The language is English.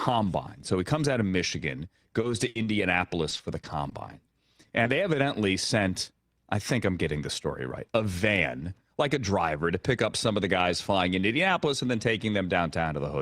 combine. So he comes out of Michigan, goes to Indianapolis for the combine. And they evidently sent, I think I'm getting the story right, a van, like a driver, to pick up some of the guys flying in Indianapolis and then taking them downtown to the